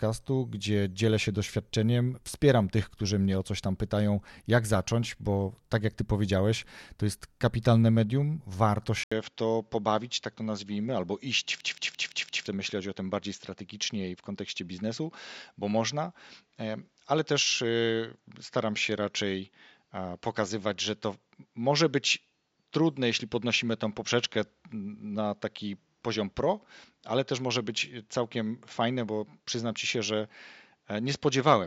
podcastu, gdzie dzielę się doświadczeniem, wspieram tych, którzy mnie o coś tam pytają, jak zacząć, bo tak jak ty powiedziałeś, to jest kapitalne medium, warto się w to pobawić, tak to nazwijmy, albo iść w chce myśleć o tym bardziej strategicznie i w kontekście biznesu, bo można, e, ale też e, staram się raczej pokazywać, że to może być trudne, jeśli podnosimy tą poprzeczkę na taki poziom pro, ale też może być całkiem fajne, bo przyznam ci się, że e, nie spodziewałem